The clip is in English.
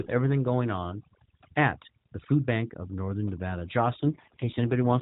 with everything going on at the Food Bank of Northern Nevada. Jocelyn, in case anybody wants